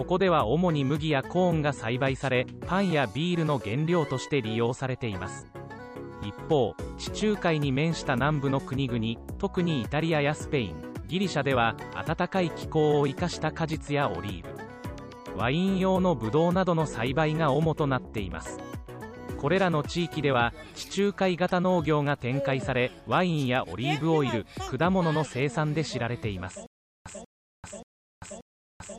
こでは主に麦やコーンが栽培されパンやビールの原料として利用されています一方地中海に面した南部の国々特にイタリアやスペインギリシャでは暖かい気候を生かした果実やオリーブワイン用のブドウなどの栽培が主となっていますこれらの地域では地中海型農業が展開されワインやオリーブオイル果物の生産で知られています